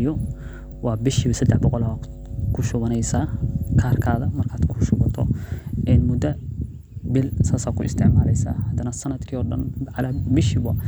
bishiba shan boqol ayaad kushubaneysa kadibna waad isticmaleysa, bil walbo waad kushubaneysa sidaad